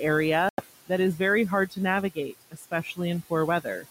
area that is very hard to navigate, especially in poor weather.